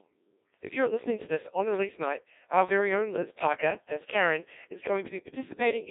If you're listening to this on release night, our very own Liz Parker, that's Karen, is going to be participating